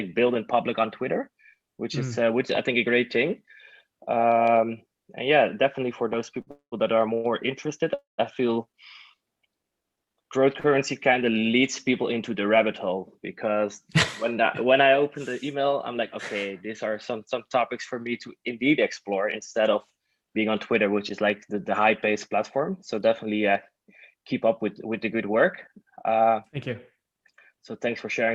like built in public on Twitter, which is hmm. which I think a great thing. Um, and yeah, definitely for those people that are more interested, I feel growth currency kind of leads people into the rabbit hole because when that, when I open the email, I'm like, okay, these are some some topics for me to indeed explore instead of being on Twitter, which is like the, the high paced platform. So definitely uh, keep up with with the good work. Uh, Thank you. So thanks for sharing